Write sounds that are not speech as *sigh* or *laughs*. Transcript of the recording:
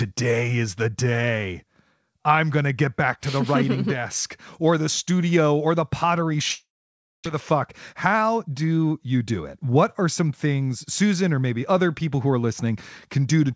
Today is the day. I'm going to get back to the writing *laughs* desk or the studio or the pottery shed the fuck. How do you do it? What are some things Susan or maybe other people who are listening can do to